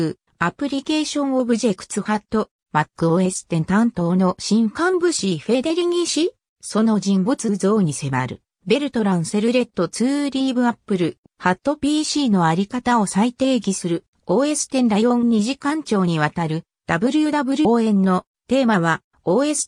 2、アプリケーションオブジェクツハット MacOS 10担当の新幹部 C フェデリギ氏その人物像に迫る。ベルトラン・セルレット2リーブアップル、ハット PC のあり方を再定義する OS10 ライオン2時間長にわたる WWDC2011 講演のテーマは OS10